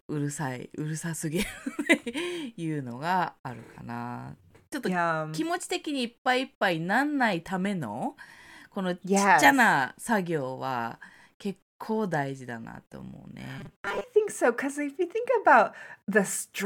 うるさい、うるさすぎるいうのがあるかな。ちょっと気持ち的にいっぱいいっぱいなんないための、このちっちゃな作業は結構大事だなと思うね。I think so because if you think about the stress